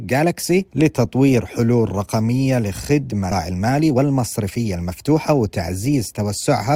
جالكسي لتطوير حلول رقمية لخدمة القطاع المالي والمصرفية المفتوحة وتعزيز توسعها